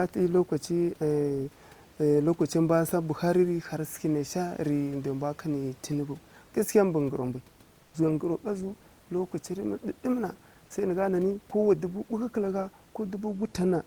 sǝ lokacia lokacia mbwa buhari rǝ harǝ sǝghǝ rǝ naisha rǝ ndwai mbwa kanǝ tinibu gaskiya mbǝ nggǝro mbwi zugha nggǝro ɓa zǝw ma lokacira ɗǝɗǝmǝ na sai nǝ gha nanǝ kowa dubu ɓughǝ kǝla gha ko dubu gutan na